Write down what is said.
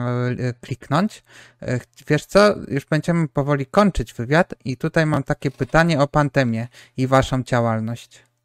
e, kliknąć. E, wiesz co, już będziemy powoli kończyć wywiad i tutaj mam takie pytanie o pandemię i waszą działalność.